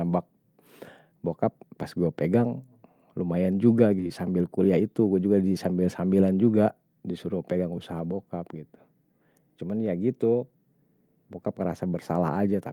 nyabak bokap pas gue pegang lumayan juga gitu sambil kuliah itu. Gue juga disambil sambilan juga disuruh pegang usaha bokap gitu. Cuman ya gitu, bokap ngerasa bersalah aja